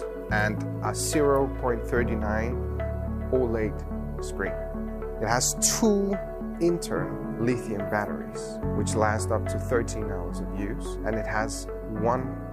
and a 0.39 OLED screen. It has two internal lithium batteries, which last up to 13 hours of use, and it has one